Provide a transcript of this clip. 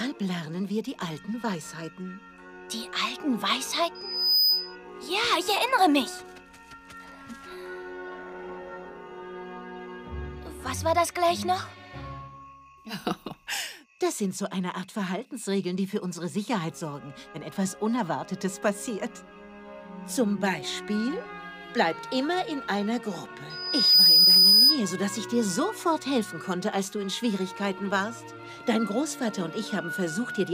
lernen wir die alten Weisheiten. Die alten Weisheiten? Ja, ich erinnere mich. Was war das gleich noch? Das sind so eine Art Verhaltensregeln, die für unsere Sicherheit sorgen, wenn etwas Unerwartetes passiert. Zum Beispiel bleibt immer in einer Gruppe. Ich war in deiner Nähe, sodass ich dir sofort helfen konnte, als du in Schwierigkeiten warst. Dein Großvater und ich haben versucht, dir die